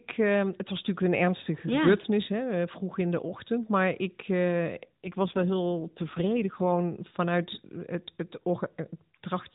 ehm, het was natuurlijk een ernstige gebeurtenis, hè, eh, vroeg in de ochtend. Maar ik, eh, ik was wel heel tevreden gewoon vanuit het, het, het trachten